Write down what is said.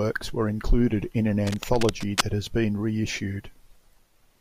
works were included in an anthology that has been reissued.